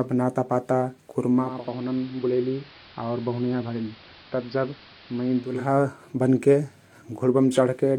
सब नातापाता, कुर्मा, पहुनन बुलैली आउ बहुनैया भरिन तब जब मै दुल्हा बनके, घुड्बम चढके,